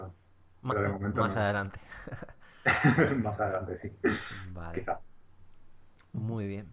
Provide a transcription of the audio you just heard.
pero, de momento. Más adelante. más adelante, sí. Vale. Quizá. Muy bien.